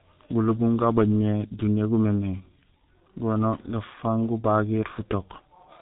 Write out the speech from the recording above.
Gulobum gabajomé duniyee gumémééŋ; gonoyee gafang gubagiir futook.